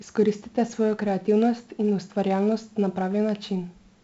Izkoristite svojo kreativnost in ustvarjalnost na pravi način.